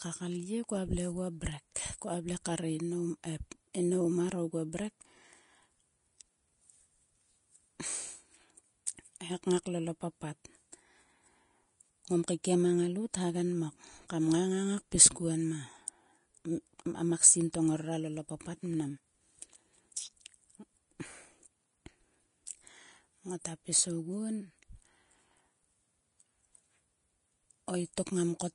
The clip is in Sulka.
a kalyie ko vle oguo mrek kua vle kar e inou. E inou mar ogu mrek he kngai klol opapat. Ngom keikiem a ngalout. hagen mok kam ngai kpis kuon ma maskin to ngrora lol o papat mnam. ngota pis oguo. o itok ngam